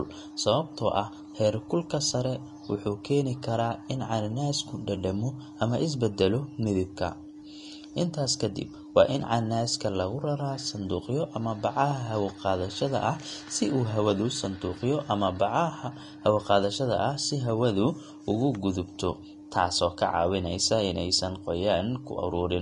sababtoo ah heerkulka sare wuxuu keeni karaa in canaanasku dhadhamo ama isbedelo midabka. Intaas ka dib, waa in canaanaska lagu raraa sanduuqyo ama bacaha hawo-qaadayaasha ah si uu hawadu ugu gudubto, taasoo ka caawinaysa in aysan qoyaan ku ururin.